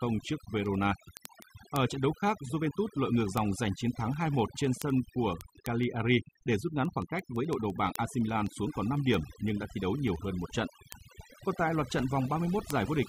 trước Verona. Ở trận đấu khác, Juventus lội ngược dòng giành chiến thắng 2-1 trên sân của Cagliari để rút ngắn khoảng cách với đội đầu bảng AC Milan xuống còn 5 điểm nhưng đã thi đấu nhiều hơn một trận. Còn tại loạt trận vòng 31 giải vô địch